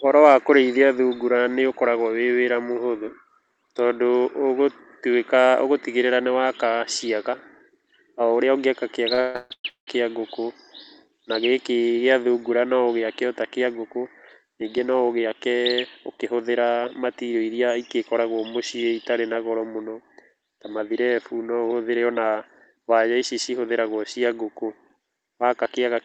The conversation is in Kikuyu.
Ũhoro wa kũrĩithia thungura nĩ ũkoragwo wĩ wĩra mũhũthũ tondũ, ũgũtigĩrĩra nĩ waka ciaga ta ũrĩa ũngĩaka kĩaga kĩa ngũkũ na gĩkĩ gĩa thungura no ũgĩake ta kĩa ngũkũ, ningĩ no ũgĩake ũkĩhũthĩra material iria igĩkoragwo mũciĩ itarĩ na goro mũno, ta mathirebu no ũhũthĩra ona waya ici cihũthĩragwo cia ngũkũ, waka kĩaga